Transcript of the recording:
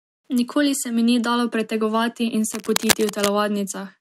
Nikoli se mi ni dalo pretegovati in se potiti v telovadnicah.